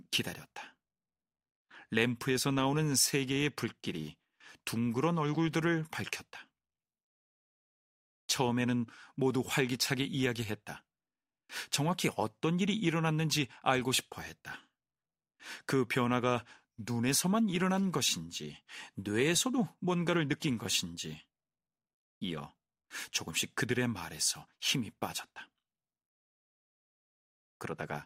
기다렸다. 램프에서 나오는 세 개의 불길이 둥그런 얼굴들을 밝혔다. 처음에는 모두 활기차게 이야기했다. 정확히 어떤 일이 일어났는지 알고 싶어 했다. 그 변화가 눈에서만 일어난 것인지, 뇌에서도 뭔가를 느낀 것인지. 이어 조금씩 그들의 말에서 힘이 빠졌다. 그러다가